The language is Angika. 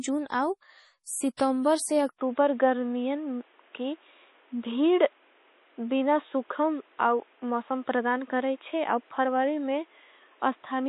जुन आउ सितोंबर से अक्टूबर गरमियन की भीड बिना। सुखम आउ मौसम प्रगान करा है छे आउ फर्वरी में। अस्थानिय